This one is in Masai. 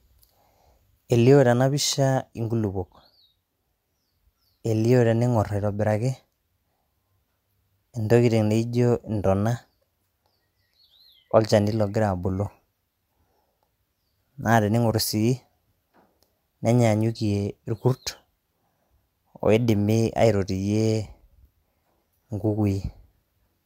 elio tena pisha nkulupuok elioo teningor aitobiraki ntokitin naijo intona olchani logira abulu naa teningor sii nenyaanyukie irkurt oidimi aitotiyie inkukui